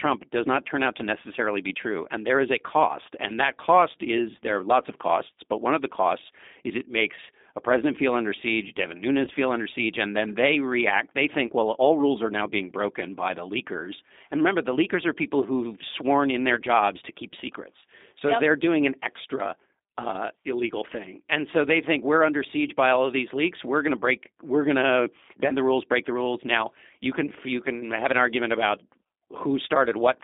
Trump does not turn out to necessarily be true. And there is a cost. And that cost is there are lots of costs, but one of the costs is it makes a president feel under siege, Devin Nunes feel under siege, and then they react. They think, well, all rules are now being broken by the leakers. And remember, the leakers are people who've sworn in their jobs to keep secrets. So yep. they're doing an extra uh, illegal thing. And so they think we're under siege by all of these leaks. We're going to break. We're going to bend the rules, break the rules. Now you can you can have an argument about who started what